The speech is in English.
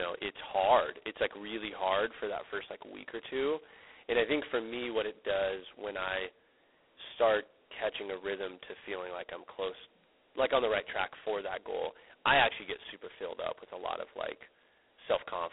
know, it's hard. It's like really hard for that first like week or two, and I think for me, what it does when I start catching a rhythm to feeling like I'm close like on the right track for that goal. I actually get super filled up with a lot of like self